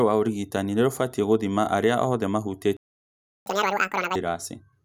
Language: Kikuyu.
rwa ũrigitani nĩ rũbatiĩgũthima arĩa othe mahũtĩtio nĩ arwaru a korona vairasi